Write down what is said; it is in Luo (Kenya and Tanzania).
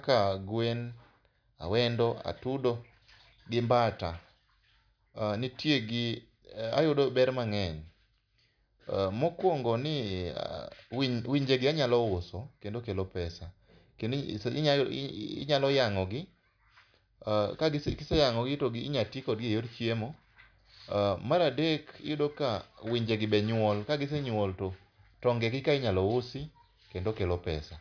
kaka gwen, awendo atudo gi mbata nitie gi ayudo ber mang'eny. Mokuongo ni winje gi anyalo uso kendo kelo pesa. Kendo inyalo yang'o gi, kiseyang'ogi to inyalo ti kodgi e yor chiemo. Mar adek iyudo ka winjegi be nyuol kagisenyuol to tongegika inyalo usi kendo kelo pesa